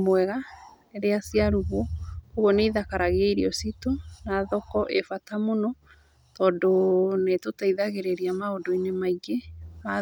mwega rĩrĩa ciarugwo. Kũguo nĩ ithakaragia irio ciitũ na thoko ĩĩ bata mũno, tondũ nĩ ĩtũteithagĩrĩria maũndũ-inĩ maingĩ ma